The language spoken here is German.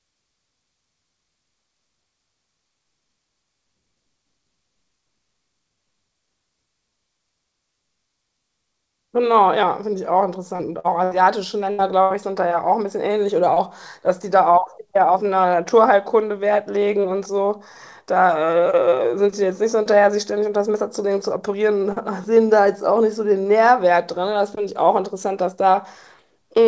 Genau, ja, finde ich auch interessant. Und auch asiatische Länder, glaube ich, sind da ja auch ein bisschen ähnlich oder auch, dass die da auch eher auf eine Naturheilkunde Wert legen und so. Da äh, sind die jetzt nicht so hinterher, sich ständig unter das Messer zu legen, zu operieren, sehen da jetzt auch nicht so den Nährwert drin. Das finde ich auch interessant, dass da